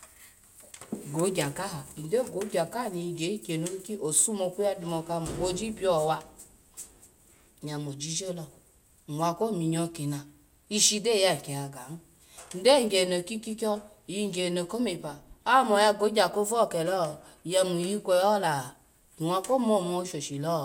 go gya kaha ny gyo gogya kaha ni hagya ikyeni owiki osumoku yadu omka moji biawa nyya mo wa kowa minyo kino ishi gyoya ny kiyagani nygyo hagya eno kikwikya nyyagya enekomepa oyamo oyago gya kovu kelo nyya mo iyi kweyi ho la iwa komo ma oshashilo.